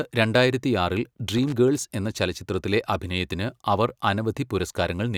രണ്ടായിരത്തിയാറിൽ Dreamgirls എന്ന ചലച്ചിത്രത്തിലെ അഭിനയത്തിന് അവർ അനവധി പുരസ്കാരങ്ങൾ